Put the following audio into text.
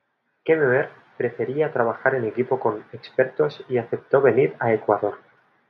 Kemmerer prefería trabajar en equipo con expertos y aceptó venir a Ecuador.